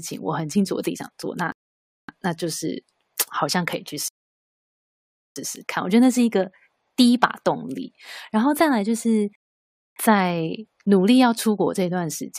情，我很清楚我自己想做，那那就是好像可以去试试看。我觉得那是一个第一把动力。然后再来就是在努力要出国这段时